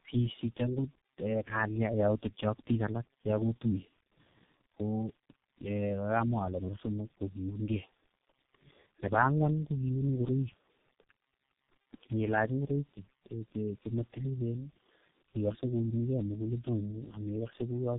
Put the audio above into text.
siisich ang'ot kalya ya otepche ak piik alak ya kotuye, ko kakamwa kole nepo somok ko kiunkei, nepo ang'wan ko kiun ingoroik, ng'inyilach ing'oroik che che che che matilileen ikase koimi kei mukuleldo ng'ung amekase uyo